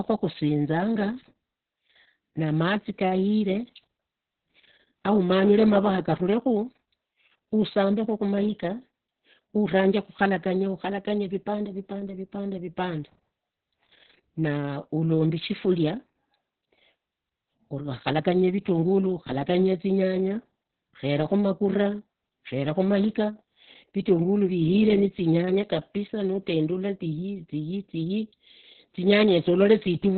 khusinzanga na mazi gahive, auanyule mavaa ganulekhu ausambe khumaiga, auranje khakalaganga ukhulaganye vipande vipande vipande na halombi shifulia, ukhulaganye vitungulu ukhalanganye zinyanya, ureve khu magura, ureve khumaiga vitunguru na zinyanya zihire kabisa khari nubandulanya zyi ziyi zinyangezo ulole zidhuvukhe